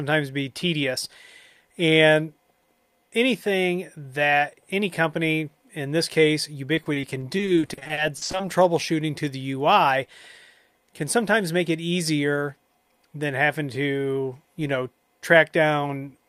sometimes be tedious. And anything that any company, in this case Ubiquiti, can do to add some troubleshooting to the UI can sometimes make it easier than having to, you know, track down,